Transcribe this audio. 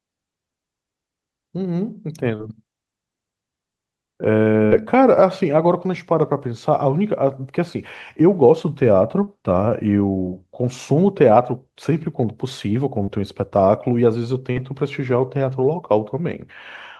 Uhum, entendo. É, cara, assim, agora quando a gente para pra pensar, a única. a- porque assim, eu gosto do teatro, tá? Eu consumo teatro sempre quando possível, quando tem um espetáculo, e às vezes eu tento prestigiar o teatro local também.